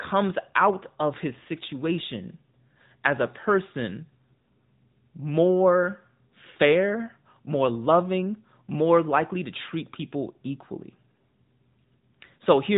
comes out of his situation as a person more fair, more loving, more likely to treat people equally. So here's